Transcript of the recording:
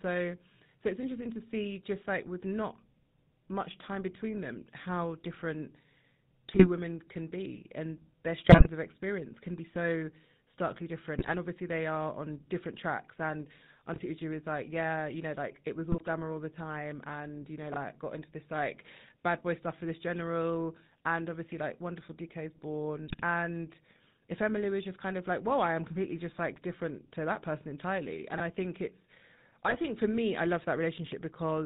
also, so it's interesting to see just like with not much time between them how different two women can be and their strands of experience can be so starkly different. And obviously, they are on different tracks. And Auntie Uju is like, yeah, you know, like it was all glamour all the time. And, you know, like got into this like bad boy stuff for this general. And obviously, like, wonderful DK is born. And Ifemelu was just kind of like, whoa, I am completely just like different to that person entirely. And I think it's, I think for me, I love that relationship because